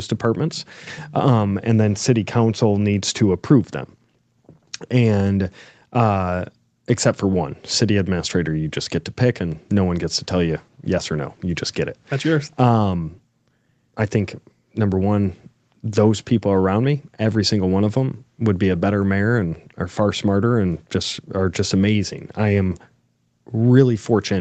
departments, um, and then city council needs to approve them. And uh, except for one city administrator, you just get to pick, and no one gets to tell you yes or no. You just get it. That's yours. Um, I think number one, those people around me, every single one of them, would be a better mayor and are far smarter and just are just amazing. I am really fortunate